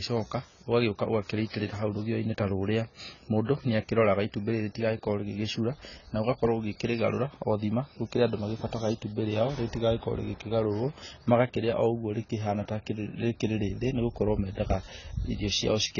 ũgagĩcoka ũgagĩũka ũgakĩrĩitĩrĩra hau rũgĩyo-inĩ ta rũrĩa. Mũndũ nĩ akĩroraga itumbĩ rĩrĩ ritigagĩkorũo rĩgĩgĩcura na ũgakorũo ũgĩkĩrĩgarũra, o thima gũkĩrĩ andũ magĩbataraga itumbĩ rĩao rĩtigagĩkorũo rĩkĩgarũrũo, magakĩrĩa o ũguo rĩkĩhana taarĩ rĩthĩ, nĩ gũkorũo meendaga irio ciao